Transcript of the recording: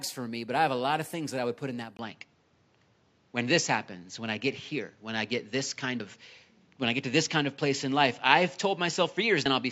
for me, but I have a lot of things that I would put in that blank. When this happens, when I get here, when I get this kind of when I get to this kind of place in life, I've told myself for years then I'll be